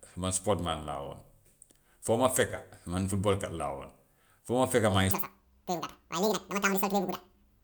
man sport man laa woon, foo ma fekka man futbalkat laa woon, foo ma fekka maa ngi sol short tubëy bu gàtta, waaye léegi nag dama taamu di sol tubëy bi gudda